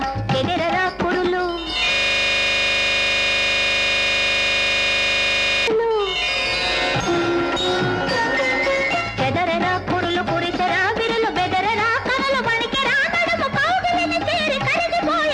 ఎదెరరా పొడులు విరులు చెదరరా పొడులు కురిసరా విరులు బెదరరా